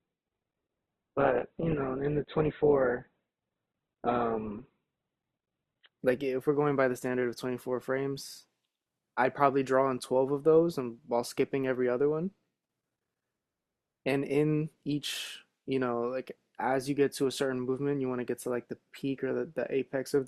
but you know, in the 24, um, like if we're going by the standard of 24 frames, i probably draw on 12 of those and while skipping every other one. And in each, you know, like as you get to a certain movement, you want to get to like the peak or the, the apex of